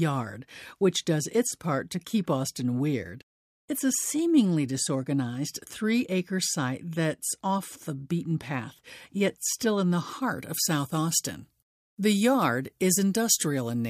Yard, which does its part to keep Austin weird. It's a seemingly disorganized three acre site that's off the beaten path, yet still in the heart of South Austin. The yard is industrial in